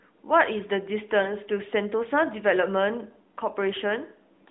what is the distance to Sentosa Development Corporation